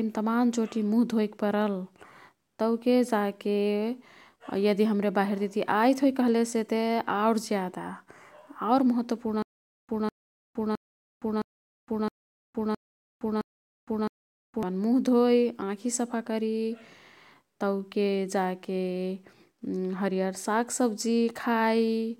तमान चोटी मुह धोईक परल। तौके जाके यदि हाम्रे बाहिरतिती आईत् होई कह्लेसेते आउर ज्यादा आउर महत्वपूर्ण अपन मुह धोई आँखी सफा करी। तौके जाके हरियर साग सब्जी खाई।